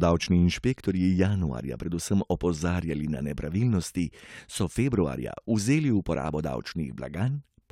davčni inšpektorji januarja predvsem opozarjali na nepravilnosti, so februarja vzeli uporabo davčnih blagajn